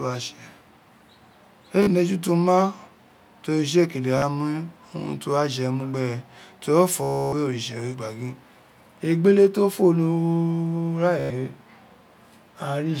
wo wa tse ie ne eju to ma ti oritse ei kele a mu urun ti wo wa ji mu gbe re teri a fo we ontsse gba gin egbe to fo ni urare we aghan ni